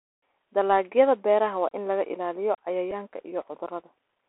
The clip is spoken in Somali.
Dalagyada beeraha waa in laga ilaaliyo cayayaanka iyo cudurrada.